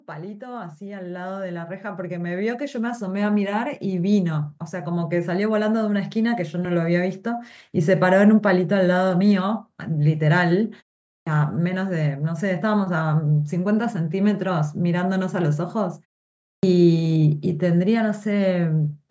palito así al lado de la reja porque me vio que yo me asomé a mirar y vino. O sea, como que salió volando de una esquina que yo no lo había visto y se paró en un palito al lado mío, literal, a menos de, no sé, estábamos a mm, 50 centímetros mirándonos a los ojos y, y tendría, no sé,